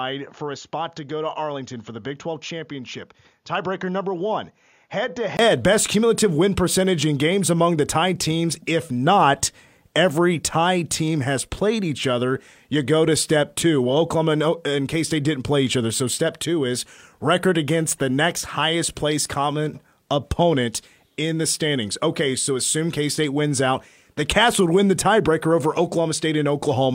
tied for a spot to go to Arlington for the Big 12 championship. Tiebreaker number one. Head to head, best cumulative win percentage in games among the tied teams. If not, every tie team has played each other, you go to step two. Well, Oklahoma and K State didn't play each other, so step two is record against the next highest place common opponent in the standings. Okay, so assume K State wins out. The Cats would win the tiebreaker over Oklahoma State and Oklahoma